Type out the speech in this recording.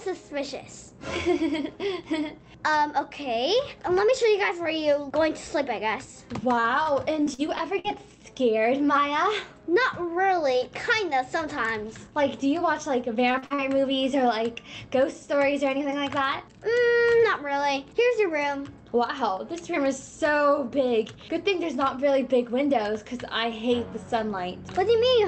suspicious. Um, okay. And um, let me show you guys where you're going to sleep, I guess. Wow, and do you ever get scared, Maya? Not really, kinda sometimes. Like, do you watch like vampire movies or like ghost stories or anything like that? Mmm, not really. Here's your room. Wow, this room is so big. Good thing there's not really big windows because I hate the sunlight. What do you mean you